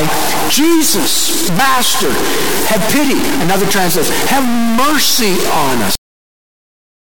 Jesus, Master, have pity. Another translation: have mercy on us.